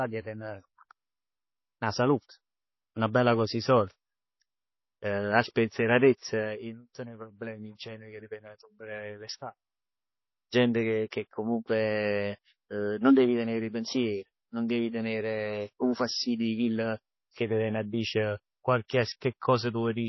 ca ten 'a salute, 'na bella cos 'e sord, 'a spensieratezz e nun tenè problemi in genere cà t' ponn destabilizzà. Gente che comunque, non devi tenè pensieri, non devi tenere 'o fastidio 'e chill che t' vene 'a dicere qualche, che cos t' vò